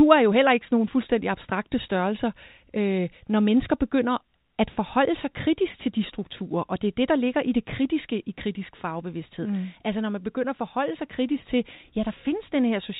er jo heller ikke sådan nogle fuldstændig abstrakte størrelser. Øh, når mennesker begynder at forholde sig kritisk til de strukturer, og det er det, der ligger i det kritiske i kritisk fagbevidsthed. Mm. Altså når man begynder at forholde sig kritisk til, ja, der findes den her